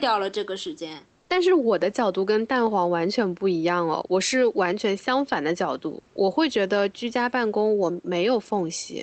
掉了这个时间。但是我的角度跟蛋黄完全不一样哦，我是完全相反的角度，我会觉得居家办公我没有缝隙，